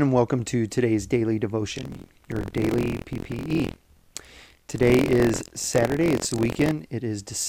welcome to today's daily devotion, your daily PPE. Today is Saturday, it's the weekend, it is December